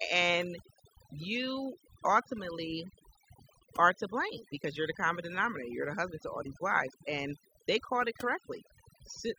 And you ultimately are to blame because you're the common denominator. You're the husband to all these wives. And they called it correctly. So